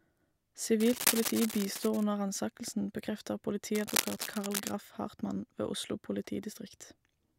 Sivilt politi bisto under ransakelsen, bekrefter politiadvokat Carl Graff Hartmann ved Oslo politidistrikt.